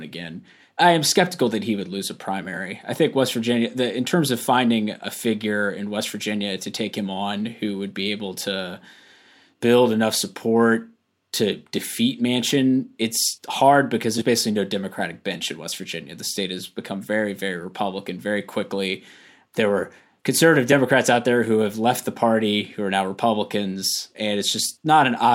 again, I am skeptical that he would lose a primary. I think West Virginia, the, in terms of finding a figure in West Virginia to take him on who would be able to build enough support to defeat Manchin, it's hard because there's basically no Democratic bench in West Virginia. The state has become very, very Republican very quickly. There were conservative Democrats out there who have left the party, who are now Republicans, and it's just not an